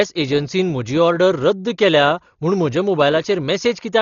एजन्सीन म्हजी ऑर्डर रद्द केल्या म्हूण म्हज्या मोबायलचेर मॅसेज कित्याक